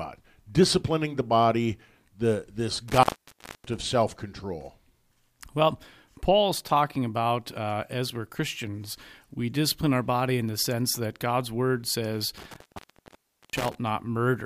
about? Disciplining the body, the this of self control. Well, Paul's talking about uh, as we're Christians, we discipline our body in the sense that God's word says, not murder,"